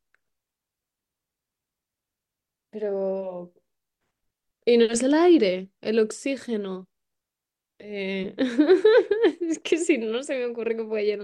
Pero, Y no es el aire, el oxígeno. Eh, Es que si no, no se me ocurre que pueda llenar